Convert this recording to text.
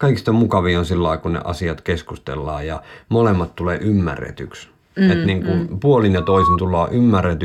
kaikista mukavia on sillä kun ne asiat keskustellaan ja molemmat tulee ymmärretyksi. Mm, että niin kuin mm. puolin ja toisin tullaan ymmärretyksi